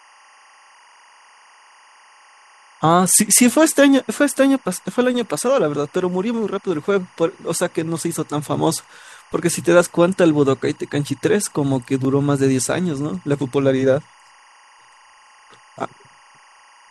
Ah, sí, sí, fue este año, fue este año, pas- fue el año pasado, la verdad, pero murió muy rápido el juego, por- o sea que no se hizo tan famoso, porque si te das cuenta, el Budokai Tenkaichi tres como que duró más de diez años, ¿no? La popularidad. Ah,